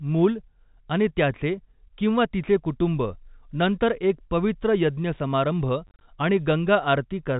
मूल आणि त्याचे किंवा तिचे कुटुंब नंतर एक पवित्र यज्ञ समारंभ आणि गंगा आरती